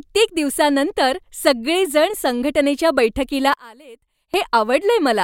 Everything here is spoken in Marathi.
कित्येक दिवसांनंतर सगळेजण संघटनेच्या बैठकीला आलेयत हे आवडलंय मला.